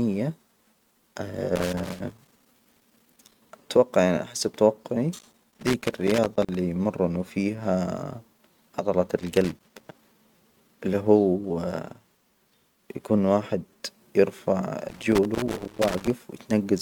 أتوقع يعني حسب توقعي ديك الرياضة إللي يمرنوا فيها عضلة الجلب. اللي هو يكون واحد يرفع رجوله وهو واجف ويتنكزو